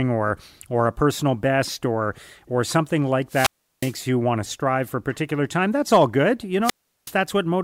or or a personal best or or something like makes you want to strive for a particular time, that's all good, you that's what